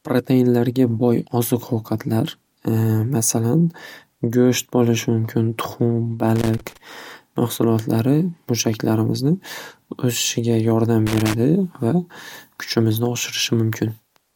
Protainga boy oziq ovqatlar masalan go'sht bo'lishi mumkin. Tuxum, baliq mahsulotlari mushaklarimizni o'sishiga yordam beradi va kuchimizni oshirishi mumkin.